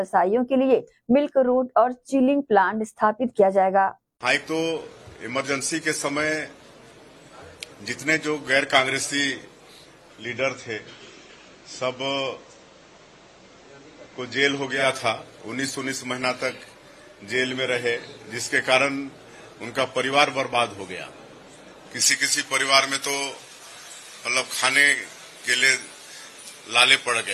व्यवसायियों के लिए मिल्क रोड और चिलिंग प्लांट स्थापित किया जाएगा हाई तो इमरजेंसी के समय जितने जो गैर कांग्रेसी लीडर थे सब को जेल हो गया था उन्नीस उन्नीस महीना तक जेल में रहे जिसके कारण उनका परिवार बर्बाद हो गया किसी किसी परिवार में तो मतलब खाने के लिए लाले पड़ गए